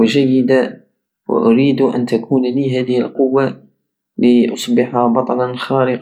وجيدة واريد ان تكون لي هده القوة لاصبح بطلا خارقا